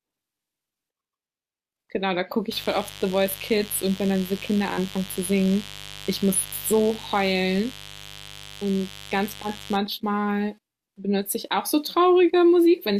Genau, da gucke ich voll oft The Voice Kids und wenn dann diese Kinder anfangen zu singen, ich muss so heulen. Und ganz, ganz manchmal benutze ich auch so traurige Musik, wenn